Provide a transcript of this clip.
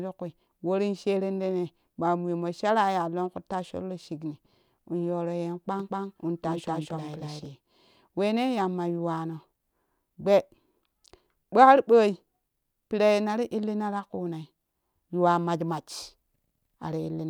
ti kui worin sherendene ma muyonmo shara ya lonku tassho loo chikni in yoroo yen kpan in tashon pirai ti shii wene yamma yuwano gbee gbee arɓoi piraye nari illina ra kuu nei yuwa macmac ari illina